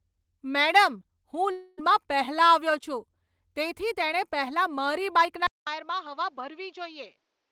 Madam, હું લાઈનમાં પહેલા આવ્યો છું, તેથી તેણે પહેલા મારી બાઇકના ટાયરમાં હવા ભરવી જોઈએ.